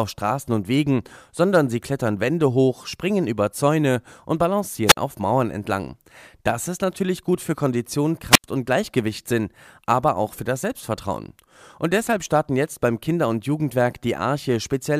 auf Straßen und Wegen, sondern sie klettern Wände hoch, springen über Zäune und balancieren auf Mauern entlang. Das ist natürlich gut für Kondition, Kraft und Gleichgewichtssinn, aber auch für das Selbstvertrauen. Und deshalb starten jetzt beim Kinder- und Jugendwerk die Arche spezielle